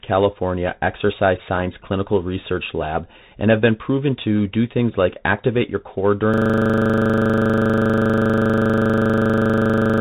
California Exercise Science Clinical Research Lab and have been proven to do things like activate your core during